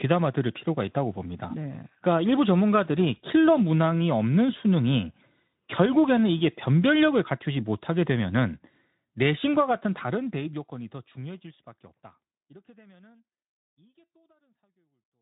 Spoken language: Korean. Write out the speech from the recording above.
귀담아 들을 필요가 있다고 봅니다. 네. 그러니까 일부 전문가들이 킬러 문항이 없는 수능이 결국에는 이게 변별력을 갖추지 못하게 되면은 내신과 같은 다른 대입 요건이 더 중요해질 수밖에 없다. 이렇게 되면은 이게 또 다른 사교육을 또